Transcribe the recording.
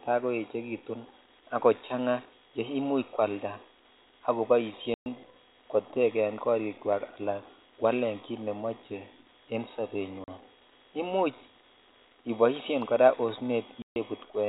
koechekitun ak kochang che imuch kwalda ak koboishen kotegen korichwak ala kwalen kit nemoche en sobenywan imuch iboishen kora osnet ibaibut